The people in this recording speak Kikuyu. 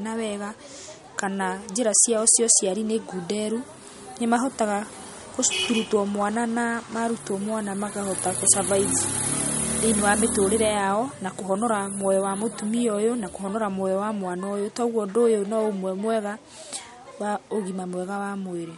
wega, kana njĩra ciao cia ũciarai nĩ ngunderu. Nĩ mahotaga kũrutwo mwana na marutwo mwana makahota gu survive thĩinĩ wa mĩtũtrĩre yao na, kũhonora muoyo wa mũtumia ũyũ, na kũhonora muoya wa mwana ũyũ. Toguo ũndũ ũyũ no ũmwe mwega wa ũgima mwega wa mwĩrĩ.